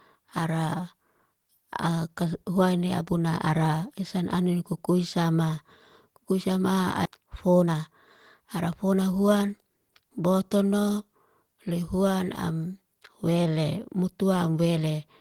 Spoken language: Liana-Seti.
ara ahuayni abuna ara, esan anin kukuisama. Kukuisama fona. Ara fona huan, botono, li huan amwele. Mutwa amwele.